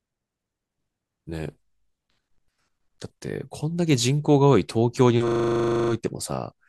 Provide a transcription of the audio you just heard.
ね。だって、こんだけ人口が多い東京においてもさ、